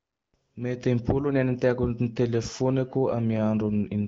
Mety im-polo ny anenteako ny telefôneko amy andron